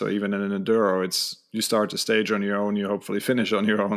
So even in an enduro, it's you start the stage on your own, you hopefully finish on your own.